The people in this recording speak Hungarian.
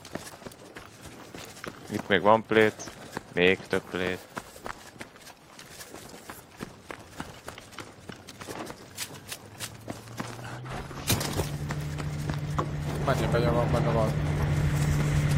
még van plét. Még több plét. Mennyi benne van, benne van.